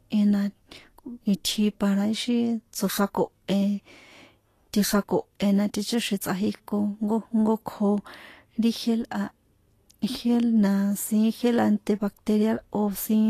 na itji para ixi tsoxráko̱he tjixrako̱he na ticháxi̱n tꞌajiko jnojnko kjo ri gel a igel na siín gela anti bacterial o̱ siín